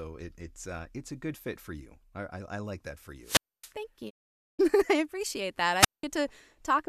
it, it's uh, it's a good fit for you. I, I, I like that for you. Thank you. I appreciate that. get to talk